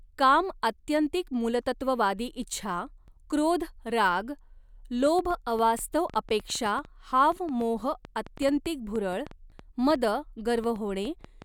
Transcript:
काम आत्यंतिक मूलतत्ववादी इच्छा, क्रोध राग, लोभ अवास्तव अपेक्षा हाव मोह आत्यंतिक भुरळ, मद गर्व होणे,